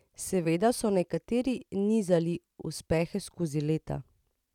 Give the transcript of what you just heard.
Seveda so nekateri nizali uspehe skozi leta.